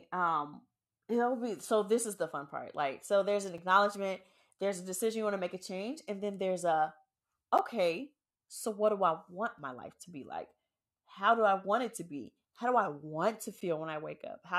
um, it'll be so this is the fun part like so there's an acknowledgement there's a decision you want to make a change and then there's a okay so what do i want my life to be like how do i want it to be how do i want to feel when i wake up how